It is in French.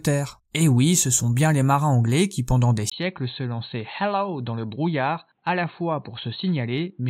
l'Angleterre. Eh oui, ce sont bien les marins anglais qui pendant des siècles se lançaient Hello dans le brouillard, à la fois pour se signaler, mais